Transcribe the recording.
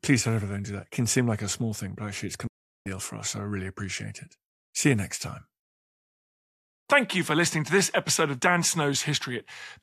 please don't ever and do that. It can seem like a small thing, but actually it's kind deal for us. So I really appreciate it. See you next time. Thank you for listening to this episode of Dan Snow's History Hit.